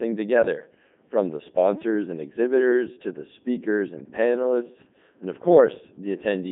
together from the sponsors and exhibitors to the speakers and panelists, and of course, the attendees